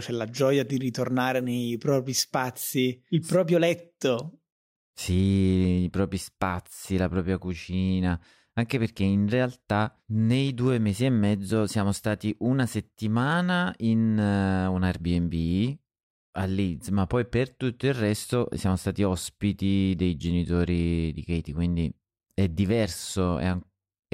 c'è la gioia di ritornare nei propri spazi, il proprio letto. Sì, i propri spazi, la propria cucina anche perché in realtà nei due mesi e mezzo siamo stati una settimana in uh, un Airbnb a Leeds, ma poi per tutto il resto siamo stati ospiti dei genitori di Katie, quindi è diverso, è,